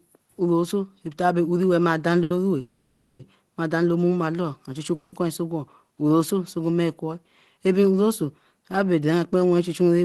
uroso nton abbey uri weey ma dan loruo, ma dan baloor ma chu chu quonsogu ura oso quor. saibe uroso abe dan akpenwa a chu chu